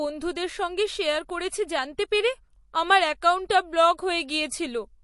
বন্ধুদের সঙ্গে শেয়ার করছি জানতে পেরে আমার অ্যাকাউন্টটা ব্লক হয়ে গিয়েছিলো।